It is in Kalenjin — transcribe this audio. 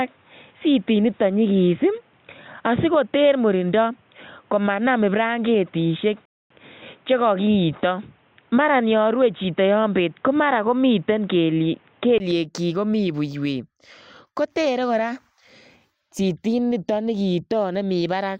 sitiit nitoon nyigis ii asikoterr murindai komanam brakentisheek che kakiitai mara yaan rue chitoo yaan beet ko mara komiteen kelyegyiik komii buiywet ko terei kora sitit nitoon nimii barak